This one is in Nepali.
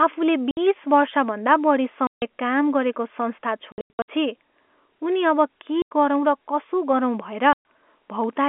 आफूले बिस वर्षभन्दा बढी समय काम गरेको संस्था छोडेपछि, उनी अब के गरौँ र कसो गरौँ भएर भौँतारिएका